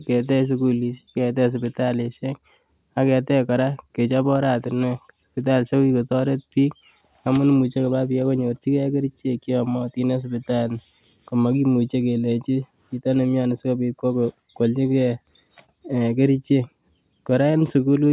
sugulisiek, kotech sibitalishek ak ketech kora, sibitalishek kokitoret bik amuun imuche koba biik akonyorchige kerichek cheamotin en sipitali. Amakimuche kelenji chito nemiani asipokoalichike en eh kerichek, kora en sugul